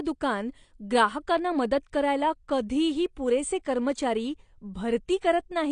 दुकान ग्राहकांना मदत करायला कधीही पुरेसे कर्मचारी भरती करत